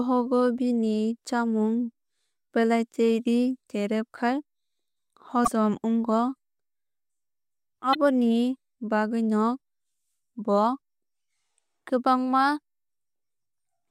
bohogo bini chamung belai terep terep khai hojom ongo aboni bagwui no bo kwbangma